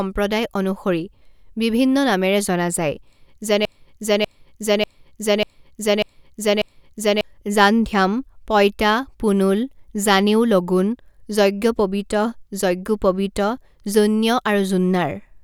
সম্প্ৰদায় অনুসৰি বিভিন্ন নামেৰে জনা যায় যেনে জানধ্যাম পইতা পুণুল জানেউ লগুন যজ্ঞপৱিতঃ যজ্ঞোপৱিত যোন্য আৰু জুন্নাৰ।